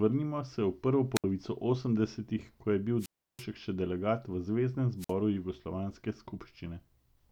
Vrnimo se v prvo polovico osemdesetih, ko je bil Drnovšek še delegat v zveznem zboru jugoslovanske skupščine.